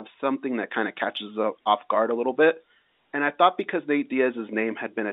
something that kind of catches up off guard a little bit. And I thought because Nate Diaz's name had been